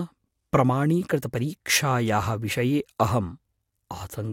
प्रमाणीकृतपरीक्षायाः विषये अहम्